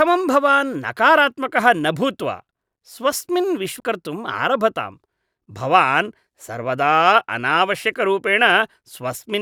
प्रथमं भवान् नकारात्मकः न भूत्वा स्वस्मिन् विश्वासं कर्तुम् आरभताम्। भवान् सर्वदा अनावश्यकरूपेण स्वस्मिन्